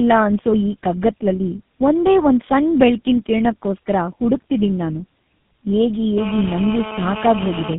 ಇಲ್ಲ ಅನ್ಸೋ ಈ ಕಗ್ಗತ್ಲಲ್ಲಿ ಒಂದೇ ಒಂದ್ ಸಣ್ಣ ಬೆಳಕಿನ್ ಕಿರಣಕ್ಕೋಸ್ಕರ ಹುಡುಕ್ತಿದೀನ್ ನಾನು.. ಏಗಿ ಏಗಿ ನಂಗೂ ಸಾಕಾಗೋಗಿದೆ.